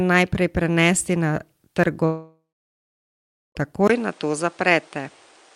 najprej prenesti na trgovalni takoj nato zaprete.